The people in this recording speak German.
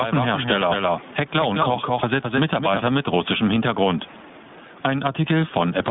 bei Waffenhersteller. Heckler und Koch versetzt Mitarbeiter mit russischem Hintergrund. Ein Artikel von Epoch